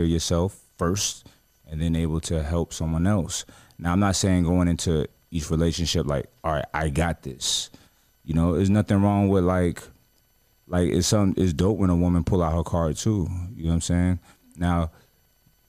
of yourself first, and then able to help someone else. Now I'm not saying going into each relationship like, all right, I got this. You know, there's nothing wrong with like like it's some it's dope when a woman pull out her card too. You know what I'm saying? Now